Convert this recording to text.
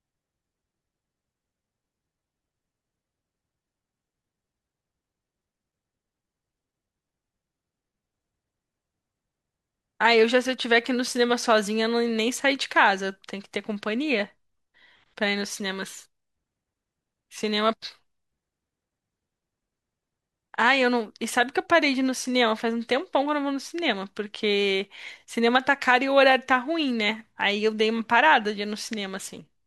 Ah, eu já se eu tiver que ir no cinema sozinha, eu não, nem sair de casa. Tem que ter companhia pra ir nos cinemas. Cinema Ai, eu não. E sabe que eu parei de ir no cinema? Faz um tempão que eu não vou no cinema, porque cinema tá caro e o horário tá ruim, né? Aí eu dei uma parada de ir no cinema, assim.